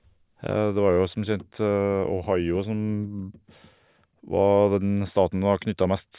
Det var jo som kjent Ohio som var den staten det var knytta mest